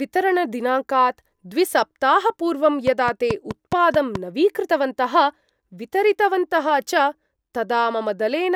योजितवितरणदिनाङ्कात् द्विसप्ताहपूर्वं यदा ते उत्पादं नवीकृतवन्तः, वितरितवन्तः च तदा मम दलेन